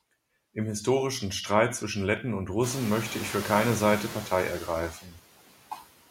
Im historischen Streit zwischen Letten und Russen möchte ich für keine Seite Partei ergreifen.